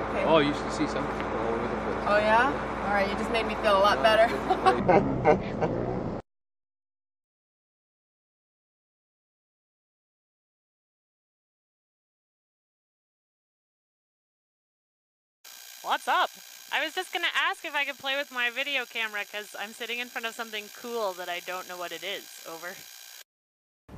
Oh, you should see some people all over the place. Oh yeah. All right, you just made me feel a lot better. What's up? ask if I could play with my video camera because I'm sitting in front of something cool that I don't know what it is. Over.